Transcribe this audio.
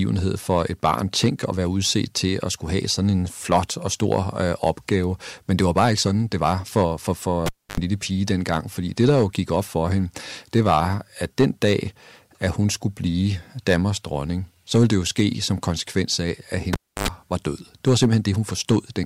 begivenhed for et barn. Tænk at være udset til at skulle have sådan en flot og stor øh, opgave. Men det var bare ikke sådan, det var for, for, for lille pige dengang. Fordi det, der jo gik op for hende, det var, at den dag, at hun skulle blive Danmarks dronning, så ville det jo ske som konsekvens af, at hendes far var død. Det var simpelthen det, hun forstod